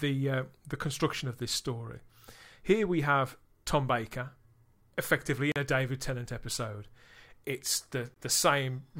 the uh, the construction of this story. Here we have Tom Baker, effectively in a David Tennant episode. It's the, the same